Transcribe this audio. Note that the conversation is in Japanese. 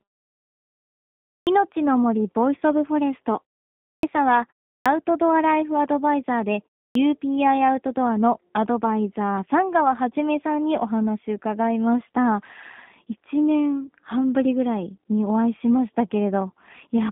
命の森ボイスオブフォレスト今朝はアウトドアライフアドバイザーで UPI アウトドアのアドバイザー三川はじめさんにお話伺いました1年半ぶりぐらいにお会いしましたけれどいや